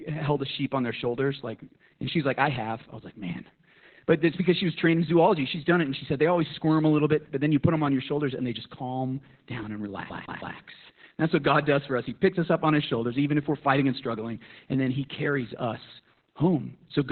held a sheep on their shoulders, like, and she's like, I have. I was like, Man, but it's because she was trained in zoology. She's done it, and she said they always squirm a little bit, but then you put them on your shoulders and they just calm down and relax. And that's what God does for us. He picks us up on his shoulders, even if we're fighting and struggling, and then he carries us home. So